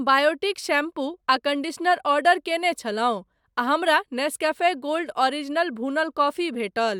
Biotique shampoo आ conditioner order कयने छलहुँ आ हमरा नेस्कैफ़े गोल्ड ओरिजिनल भूनल कॉफी भेटल।